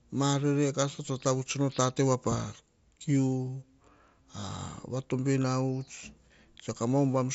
Mar rerekasa to tatavuts nor, ta te wa pa kiu, ah vatobin a uts, tsiako umbam